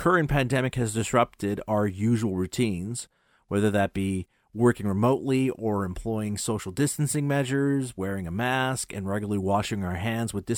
current pandemic has disrupted our usual routines, whether that be working remotely or employing social distancing measures, wearing a mask, and regularly washing our hands with